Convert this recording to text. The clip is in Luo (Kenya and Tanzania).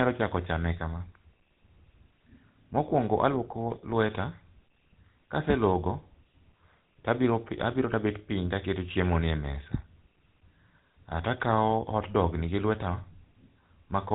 anyalo chako chame kama. Mokuongo aluoko lweta, kaselogo tabiro to abet piny to aketo chiemoni e mesa. To akawo hot dogni gilweta